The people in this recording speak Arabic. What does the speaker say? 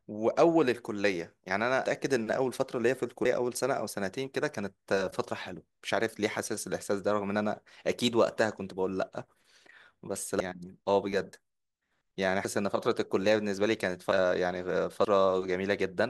واول الكليه يعني انا متاكد ان اول فتره ليا في الكليه اول سنه او سنتين كده كانت فتره حلوه مش عارف ليه حاسس الاحساس ده رغم ان انا اكيد وقتها كنت بقول لا بس لا يعني اه بجد يعني حاسس ان فتره الكليه بالنسبه لي كانت فرق آه، يعني فتره جميله جدا